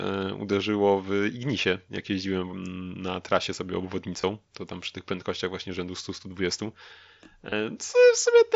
e, uderzyło w Ignisie, jak jeździłem mm, na trasie sobie obwodnicą, to tam przy tych prędkościach właśnie rzędu 100-120 E, co w sumie